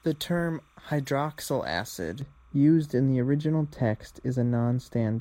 The term "hydroxyl acid" used in the original text is a non-standard